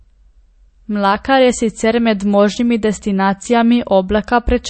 Mlakar je sicer med možnimi destinacijami Oblaka